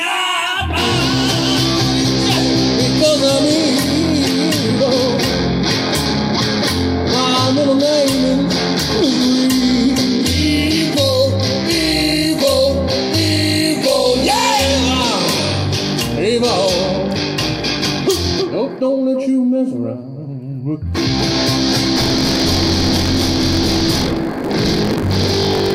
was wrong.